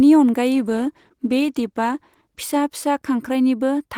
अनगायैबो, बे द्वीपआ फिसा फिसा खांख्राइनिबो